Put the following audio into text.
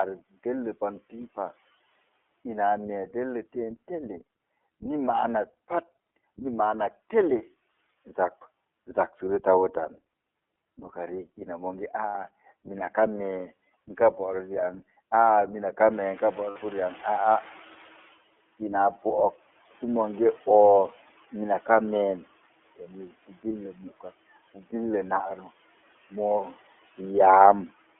oor dəlla pan piipa, ina a mee dəllə te'en telle, ni ma'an nak pat, ni ma'annak telle, zak zak sə re tawotan. Noka riik ina monge aa mina ka mee, nka po'rə ri'an, aa minaka mee nka bo'rəpu ri'an. Aa, ina a bo'ok sə monge oo, minaka meen eni pu billə mu'ka, pu billə na'rə. Moo yaam,